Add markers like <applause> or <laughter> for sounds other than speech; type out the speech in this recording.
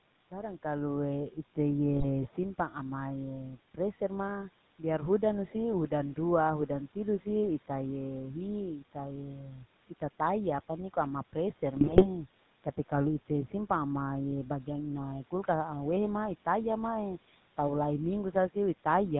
barang kalu <hesitation> ite ye simpang amae preser ma biar hudanu siu hudan dua. hudan tidu si itaie hi. itaie ita taia apaniko ama preser mee tapi kalo ite simpang ama <hesitation> bagian unae kulka au wehe ma itaia mae tau lai minggu sasi wiitaia